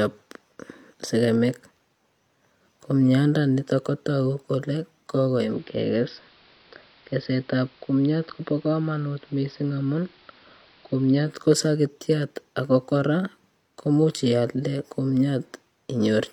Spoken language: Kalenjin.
sekemik. Kumiandaniutok kotogu kole kokoyam kekes. Kumiat kopo komonut mising amun kumiat ko sakitiat ako kora komuch ialde kimiat inyorchigei